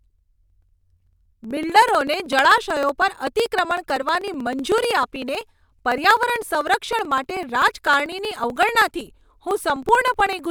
બિલ્ડરોને જળાશયો પર અતિક્રમણ કરવાની મંજૂરી આપીને પર્યાવરણ સંરક્ષણ માટે રાજકારણીની અવગણનાથી હું સંપૂર્ણપણે